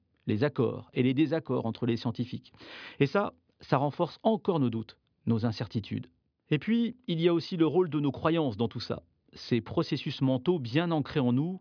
les accords et les désaccords entre les scientifiques. Et ça, ça renforce encore nos doutes, nos incertitudes. Et puis, il y a aussi le rôle de nos croyances dans tout ça, ces processus mentaux bien ancrés en nous